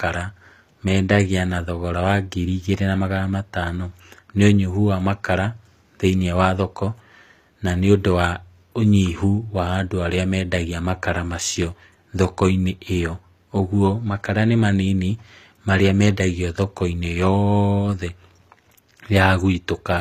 makara mendagia na thogora wa ngiri igĩrĩ ma magana matano. Nĩ ũnyihu wa makara thĩinĩ wa thoko na nĩ ũndũ wa ũnyihu wa andũ arĩa mendagia makara macio thoko-inĩ ĩyo. Ũguo makara nĩ manini marĩa mendagio thoko-inĩ yothe ya gwitũ